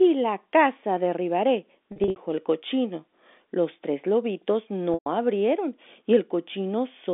y la casa derribaré, dijo el cochino. Los tres lobitos no abrieron, y el cochino